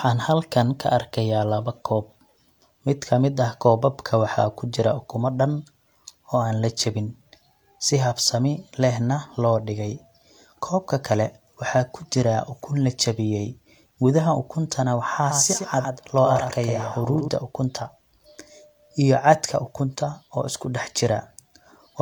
Waxaan halkan ka arkayaa laba koob. Mid ka mid ah koobabka waxa ku jira ukumo dhan oo aan la jebin, si habsami lehna loo dhigey. Koobka kale waxa ku jira ukun la jebiyey, gudaha ukuntaana waxaa si cad loo arkayaa huruudda ukunta iyo cadka ukunta oo isku dhex jira.